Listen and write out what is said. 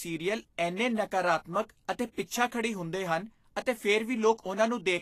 serial ਇੰਨੇ ਨਕਾਰਾਤਮਕ ਅਤੇ ਪਿਛਾਖੜੀ ਹੁੰਦੇ ਹਨ ਅਤੇ ਫਿਰ ਵੀ ਲੋਕ ਉਨ੍ਹਾਂ ਨੂੰ ਦੇਖਦੇ